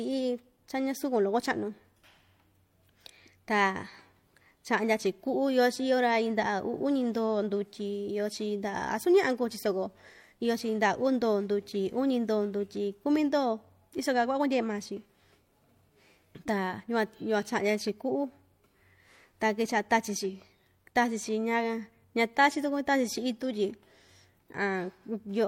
liꞌi cha ña sukun loko chaꞌnu ta chaꞌndya‑chi kuꞌu iyoch iyo‑ra yɨndaꞌa uu uñi ndoo ndutyi iyo‑chi yɨndaꞌa asu ñaꞌa kuu‑chi soko oyo‑chi yɨndaꞌa uu ndoo ndutyi uñi ndoo ndutyi kumi ndoo iso kaa kuaꞌa kundye maa‑chi ta yukuan chaꞌya‑chi kuꞌu ta kɨchaꞌa tachi‑chi tachi‑chi ñaa ña tachi takuñu tachi‑chi itu tyi